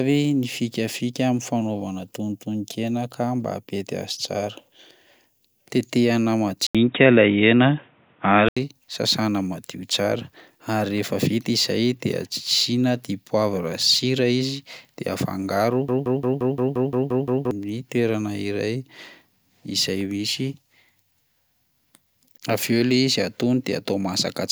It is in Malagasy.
avy ny fikafika amin'ny fanaovana tonotonon-kena ka mba hampety azy tsara: tetehana madinika lay hena ary sasana madio tsara, ary rehefa vita izay de asiana dipoavatra sy sira izy de afangaro amin'ny toerana iray izay misy- ,avy eo le izy atono de atao masaka